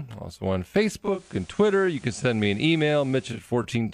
Also on Facebook and Twitter. You can send me an email, mitch at 1410